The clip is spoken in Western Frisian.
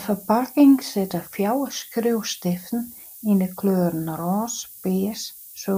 ferpakking sitte fjouwer skriuwstiften yn 'e kleuren rôs, pears,